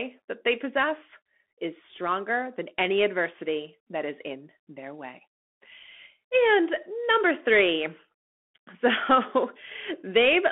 that they possess is stronger than any adversity that is in their way. And number three, so they've